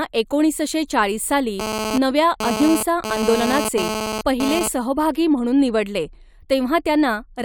एकोणीसशे चाळीस साली नव्या अहिंसा आंदोलनाचे पहिले सहभागी म्हणून निवडले तेव्हा त्यांना